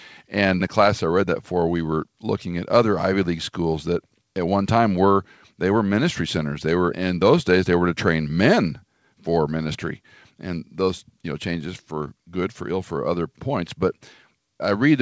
And the class I read that for, we were looking at other Ivy League schools that at one time were they were ministry centers. They were in those days they were to train men for ministry. And those, you know, changes for good, for ill, for other points. But I read the